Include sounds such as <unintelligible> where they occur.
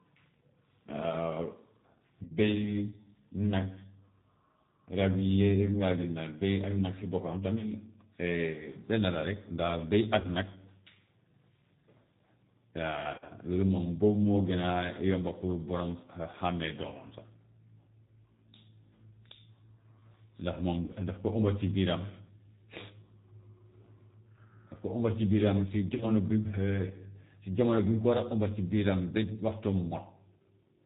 Waaw bëy, nag, rab yi <unintelligible> bëy ak nag si boppam <noise> tamit <hesitation> benn la rek, ndax bëy ak nag <hesitation> loolu moom boobu <noise> moo gën a <hesitation> yomb pour borom xàmmee doomam sax. <noise> ndax moom da- daf ko ëmb ci biiram <noise> daf ko ëmb ci biiram si jamono bi mu <hesitation> si jamono bi mu ko war a ëmba ci biiram bi ba waxtoom mot